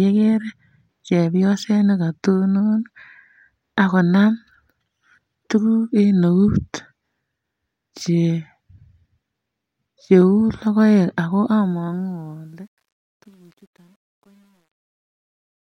kegere nekatonon agonam tuguk en ouut che cheu logoek amangu ale tuguk chuton ko nyanyik